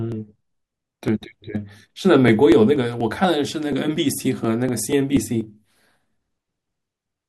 嗯。对对对，是的，美国有那个，我看的是那个 NBC 和那个 CNBC。